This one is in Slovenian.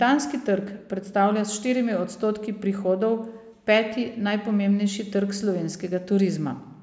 Britanski trg predstavlja s štirimi odstotki prihodov peti najpomembnejši trg slovenskega turizma.